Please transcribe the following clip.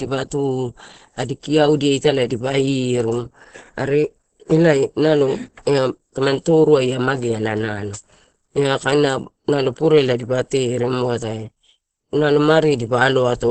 dipa tu, adi kiodia italae dipa iru are elae, nalo en tamani toruai ia mageala, ea kaina, purela, dipa tere, muatae, nalo mari dipa alo